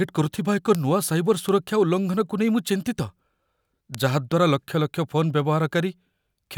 କରୁଥିବା ଏକ ନୂଆ ସାଇବର ସୁରକ୍ଷା ଉଲ୍ଲଂଘନକୁ ନେଇ ମୁଁ ଚିନ୍ତିତ, ଯାହା ଦ୍ୱାରା ଲକ୍ଷ ଲକ୍ଷ ଫୋନ୍ ବ୍ୟବହାରକାରୀ